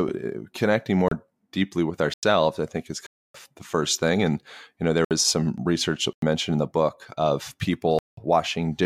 uh, connecting more deeply with ourselves, I think, is kind the first thing. And, you know, there was some research that mentioned in the book of people washing